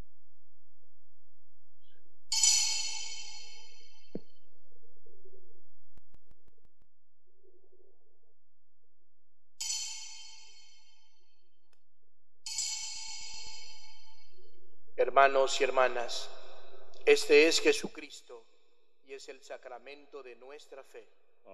Hermanos y hermanas, este es Jesucristo y es el sacramento de nuestra fe.